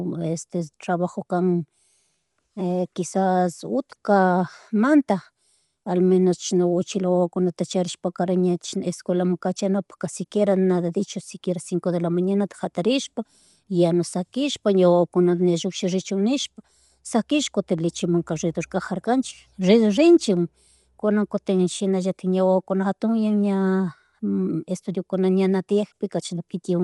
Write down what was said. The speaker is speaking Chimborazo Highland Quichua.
este, trabajokan, kisas utkamanta, al menos chishna uchila wawakunata charishpakarin ña chishna, Escuelamun cachanapaka siquiera nada dicho, siquiera cinco de la mañanata hatarishpa, yanus shakishpa ña wawakuna ña rullirichunnishpa saquish, kutin lechemunka ridur kajarkanchik, rinchik. Kunan kutin shinallatik, ña wawakuna hatuyan ña estudiokuna ña na tiapikka chashna pitiuwan